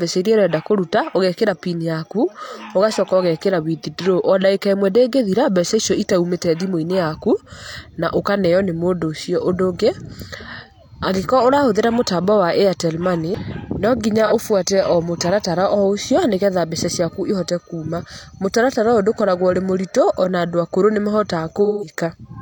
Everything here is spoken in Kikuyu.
mbeca irĩa ũrenda kũruta, ũgekĩra pini yaku, ũgacoka ũgekĩra withdraw. Ona ndagĩka ĩmwe ndĩngĩthira, mbaca icio itaumĩte thimũ-inĩ yaku, na ũkaneeo nĩ mũndũ ũcio. Ũndũ ũngĩ, angĩkorwo ũrahũthĩra mũtambo wa Airtel Money, no nginya ũbuate o mũtaratara o ũcio, nĩgetha mbeca ciaku ihote kuuma. Mũtaratara ũyũ ndũkoragwo ũrĩ mũritũ, ona andũ akũrũ nĩ mahotaga kũwĩka.